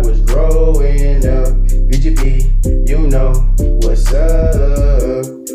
was growing up. BGP, you know what's up.